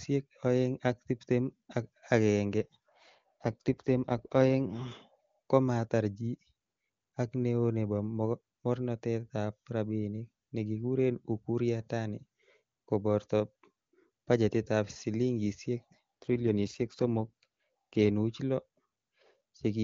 oeng ak tibtem ak akenge/ak tibtem ak oeng, komater gii, ak neo nebo mornetab rabinik nekikuren Ukur Yatani koborto bachetitab silingisiek trilionisiek somok kenuch loo